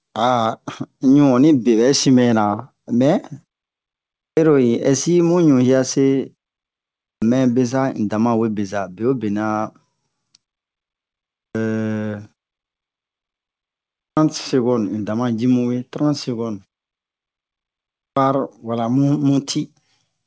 aha ɲu ɔnni be bɛ sin mɛ man mɛ bayiro hi ɛsi mu mu ɲu hiase amɛ beza un da ma we beza be'o be nɛ eee trante segɔnde un da ma ji bun we trante segɔnde vuware muti